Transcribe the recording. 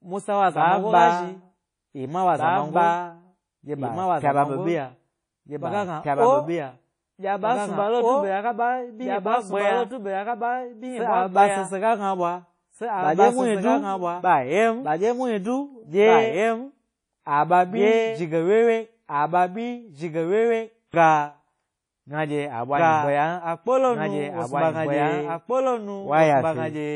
musa wo azamango ga zhi ɓa ɓa emma wo azamango dye ɓa pya ɓa ɓeɓi ya ɓa ba gna oh dye a ɓa gnu ɓa lo du ɓe a ga ɓa ɓyi hni ɓwa gbeya se a base se ga gna ɓwa ɓadye du nu ɓa yem dye a ɓa byi zhiga wye wye > gap ga gna dye a ɓwanyi gbeya m a kpelo nu wo snu ɓa gna dye